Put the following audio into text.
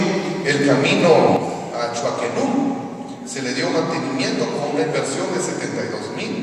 el camino a Chuaquenú, se le dio mantenimiento con una inversión de